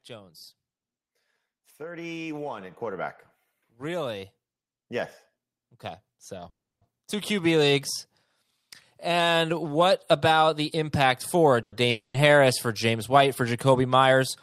Jones? 31 at quarterback. Really? Yes. Okay. So two QB leagues. And what about the impact for Damien Harris, for James White, for Jakobi Meyers?